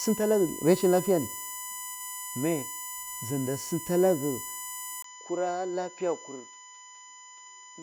sinta laka rahin lafiyani me jan da sinta kura lapiya kur